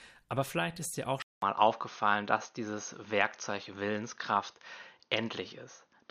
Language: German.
Aber vielleicht ist dir auch schon mal aufgefallen, dass dieses Werkzeug Willenskraft endlich ist,